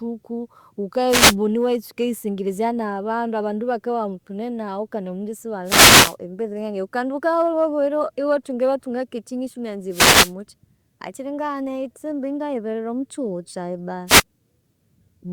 obuthuku. Ghukayibuna iwatsuka eriyisengerezya nabandu, abandu bakabugha ambu thunenaghu kandi isibali naghu. Kandi ghukabya wabirilhwahu iwatsuka iribathungaku ekyinigha isiwanzire neribaramukya. Hakyiri ingaghana eriyitsimba ingayiberera omwakyihugho kyayi bali,